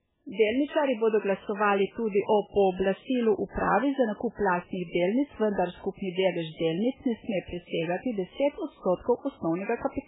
Delničarji bodo glasovali tudi o pooblastilu upravi za nakup lastnih delnic, vendar skupni delež delnic ne sme presegati deset odstotkov osnovnega